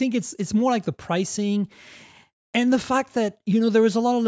think it's it's more like the pricing and the fact that, you know, there was a lot of